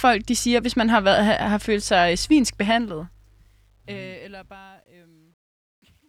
folk de siger, hvis man har, været, har, har følt sig svinsk behandlet, mm. øh, mhm. eller bare... Øhm,